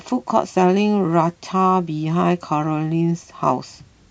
food court selling Raita behind Carolyn's house